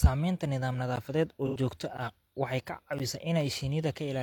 Samaynta nidaam nadaafadeed joogto ah waxay ka caawisaa inay shinnida ka